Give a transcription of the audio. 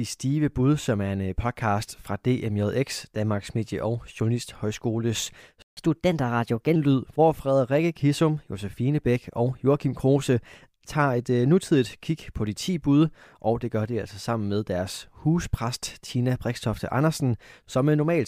De Stive Bud, som er en øh, podcast fra DMJX, Danmarks Medie- og Journalisthøjskoles Studenterradio Genlyd, hvor Frederikke Kissum, Josefine Bæk og Joachim Kruse tager et øh, nutidigt kig på de 10 bud, og det gør de altså sammen med deres huspræst Tina Brikstofte Andersen, som øh, normalt